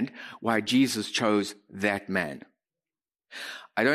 why Jesus chose that man. I don't